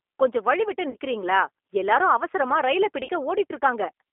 கொஞ்சம் வழி விட்டு நிக்கறீங்களா, எல்லாரும் அவசரமா ரயில பிடிக்க ஓடிட்டு இருக்காங்க.